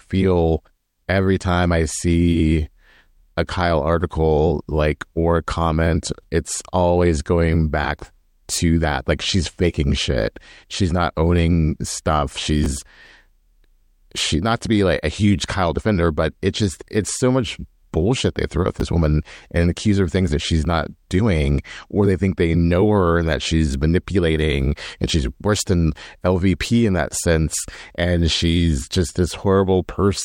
feel every time I see a Kyle article like or a comment, it's always going back to that. Like she's faking shit. She's not owning stuff. She's she not to be like a huge Kyle defender, but it just it's so much bullshit they throw at this woman and accuse her of things that she's not doing, or they think they know her and that she's manipulating and she's worse than LVP in that sense, and she's just this horrible